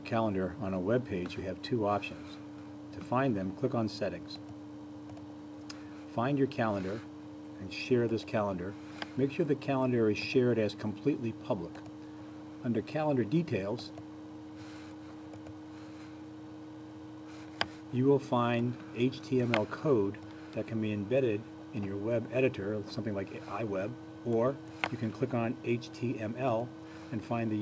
calendar on a web page, you have two options. To find them, click on Settings. Find your calendar and share this calendar. Make sure the calendar is shared as completely public. Under Calendar Details, you will find HTML code that can be embedded in your web editor, something like iWeb, or you can click on HTML and find the